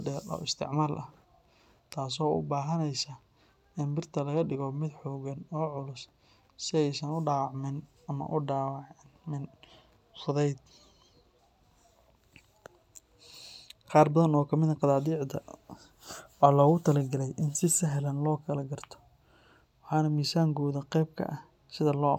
dheer oo isticmaal ah, taas oo u baahanaysa in birta laga dhigo mid xooggan oo culus si aysan u dhaawacmin ama u dhaawacmin fudayd. Qaar badan oo ka mid ah qadaadiicda waxaa loogu talagalay in si sahlan loo kala garto, waxaana miisaankooda qayb ka ah sida loo